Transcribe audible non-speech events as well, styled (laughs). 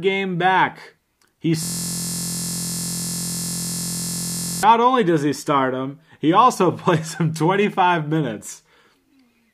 game back, he Not only does he start him, he also (laughs) plays him 25 minutes.